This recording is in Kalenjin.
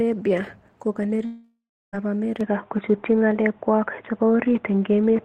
Arabia kokanerekyi ab Amerika kochutyi ngalek kwaak chebo orit eng emet